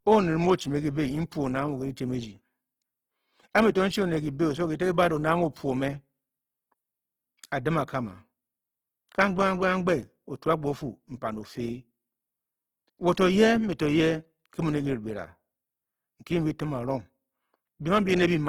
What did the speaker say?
o-oned o-chi me kibě en-puo a oned a muu ke dyibiem ejii. a a me to n-chi oned kǐbě. Oso kita ki baad oned amuu, o-puo me, a-dim a-kam a. kamgbe kamgbe kamgbe kamgbe otu agbor o-fuu, mpan o-fewo to ye, mo to ye, ke muu ne gi ra, ki ke bi mu bi tun-arong biem ambi èné bǐ